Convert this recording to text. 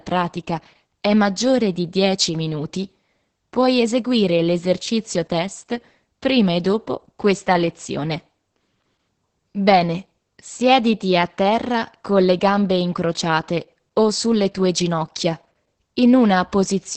pratica è maggiore di 10 minuti, puoi eseguire l'esercizio test prima e dopo questa lezione. Bene, siediti a terra con le gambe incrociate o sulle tue ginocchia, in una posizione